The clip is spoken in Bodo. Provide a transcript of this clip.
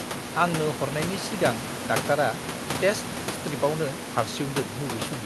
आंनो हरनायनि सिगां डाक्टारा टेस्ट स्ट्रिपावनो हारसिउदों मुगै-सुगैनो।